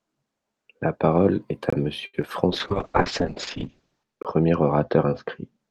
La parole est à Monsieur François Asensi, premier orateur inscrit.